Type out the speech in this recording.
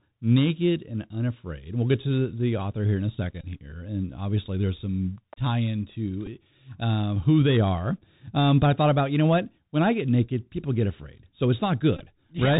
Naked and Unafraid, and we'll get to the author here in a second here, and obviously there's some tie in to um, who they are. Um, but I thought about, you know what? When I get naked, people get afraid. So it's not good, right?